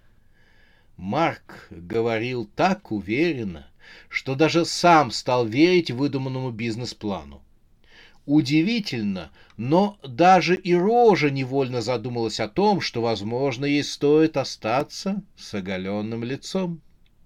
Марк говорил так уверенно, что даже сам стал верить выдуманному бизнес-плану. Удивительно, но даже и Рожа невольно задумалась о том, что, возможно, ей стоит остаться с оголенным лицом.